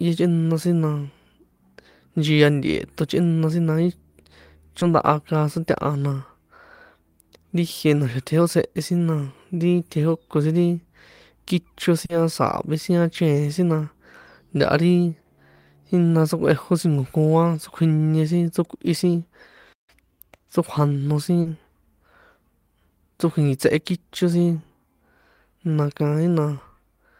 chꞌena sin na, nchia nte̱ṭo chꞌena sin na í chóndáha caso taha na, ri jie na̱xa̱ tjeotsjehe sin na ri tjeoko sin ri kícho sin a sa̱ve sin a chèen sin na, ntaha ri jína chrokꞌuejó sin nko̱koa chrókjuinie sin, chrokꞌui sin, chrokjuano sin, chrókjuinki̱tsehe kícho sin, na kaín na,